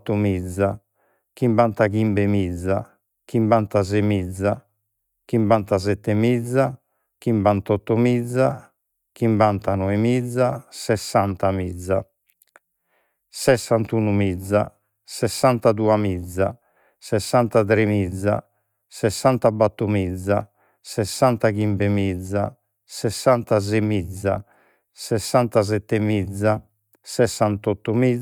Chimbantabattomiza chimbantachimbemiza chimbantasemiza chimbantasettemiza chimbantottomiza chimbantanoemiza sessantamiza sessantunumiza sessantaduamiza sessantatremiza sessantabattomiza sessantachimbemiza sessantasemiza sessantasettemiza sessantottomiza